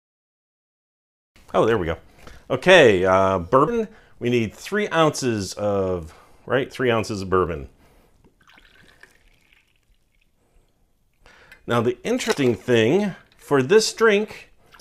Oh, there we go. Okay, bourbon, we need three ounces of, right, three ounces of bourbon. Now the interesting thing for this drink